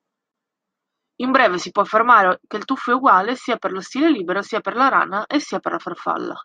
In beve si può affermare che il tuffo è uguale sia per lo stile libero, sia per la rana e sia per la farfalla.